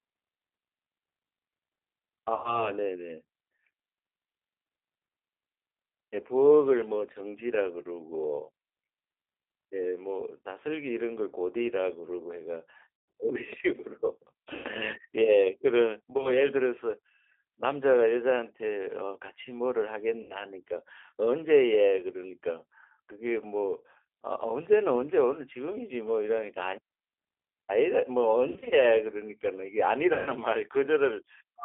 네, 네. 네, 부엌을 뭐 정지라 그러고 예, 뭐 다슬기 이런 걸 고디라고 그러고 해가 우리 식으로 예, 그런 뭐 예를 들어서 남자가 여자한테 어, 같이 뭐를 하겠나 하니까 언제예 그러니까 그게 뭐 아, 언제는 언제 오늘 지금이지 뭐 이러니까 아니 아니 뭐 언제야 그러니까는 이게 아니라는 말 거절을